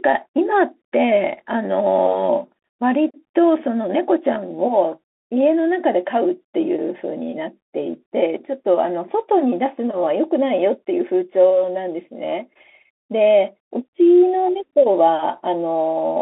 か今って、あのー割とその猫ちゃんを家の中で飼うっていう風になっていて、ちょっとあの外に出すのは良くないよっていう風潮なんですね。で、うちの猫は、あの、